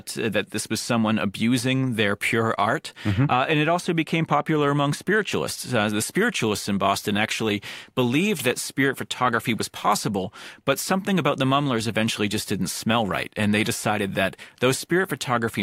that this was someone abusing their pure art. Mm-hmm. Uh, and it also became popular among spiritualists. Uh, the spiritualists in Boston actually believed that spirit photography was possible, but something about the Mumlers eventually just didn't smell right. And they decided that though spirit photography